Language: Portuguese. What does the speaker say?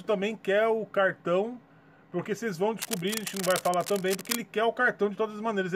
também quer o cartão porque vocês vão descobrir, a gente não vai falar também, porque ele quer o cartão de todas as maneiras,